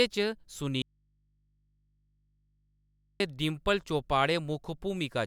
च सुनील, ते डिंपल चोपाडे मुक्ख भूमिका